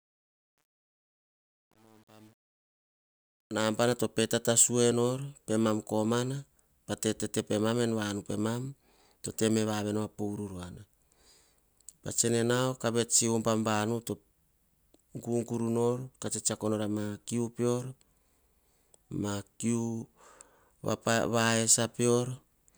tsene nao ka op. Hubam naba to petatasu enor emam komana pa tetepemam komana to teme vavia menoma po ururuana. pa tsene nauo ka vets tsi o hubam vanu gugunor ka tsetsako nor ama kiu peor, ma kiu vaesa pior.